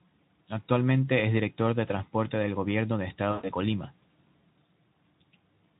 Actualmente es Director de Transporte del Gobierno del estado Colima.